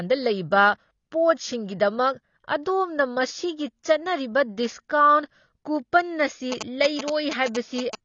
ꯂꯩꯕ ꯄꯣꯠꯁꯤꯡꯒꯤꯗꯃꯛ ꯑꯗꯣꯝꯅ ꯃꯁꯤꯒꯤ ꯆꯠꯅꯔꯤꯕ ꯗꯤꯁꯀꯥꯎꯟꯠ ꯀꯨꯄꯟ ꯑꯁꯤ ꯂꯧꯔꯣꯏ ꯍꯥꯏꯕꯁꯤ